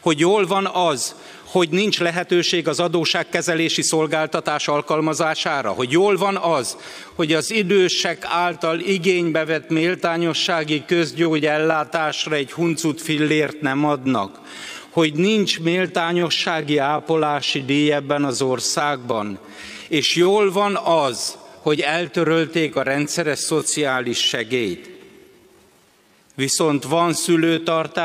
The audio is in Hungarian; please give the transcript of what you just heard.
hogy jól van az, hogy nincs lehetőség az adóságkezelési szolgáltatás alkalmazására, hogy jól van az, hogy az idősek által igénybe vett méltányossági közgyógyellátásra egy huncut fillért nem adnak, hogy nincs méltányossági ápolási díj ebben az országban, és jól van az, hogy eltörölték a rendszeres szociális segélyt. Viszont van szülőtartás